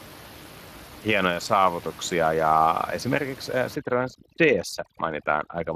hienoja saavutuksia. Ja esimerkiksi äh, Citroen DS mainitaan aika